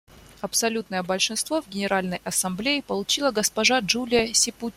Абсолютное большинство в Генеральной Ассамблее получила госпожа Джулия